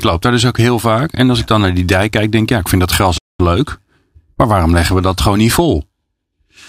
loop daar dus ook heel vaak. En als ik dan naar die dijk kijk, denk ik, ja, ik vind dat gras leuk. Maar waarom leggen we dat gewoon niet vol?